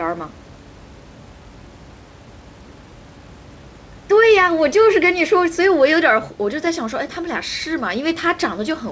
儿吗？对呀，我就是跟你说，所以我有点儿，我就在想说，哎，他们俩是吗？因为他长得就很